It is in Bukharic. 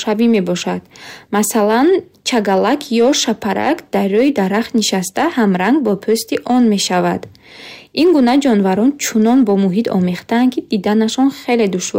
мебошад. Масалан, чагалак ё шабпарак дар рӯи дарахт нишаста, ҳамранг бо пӯсти он мешавад. Ин гуна ҷонварон чунон бо муҳит омехтаанд, ки диданашон хеле душвор